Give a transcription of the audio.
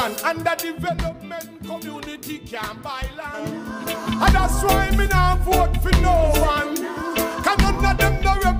And the development community can't buy land And that's why me not vote for no one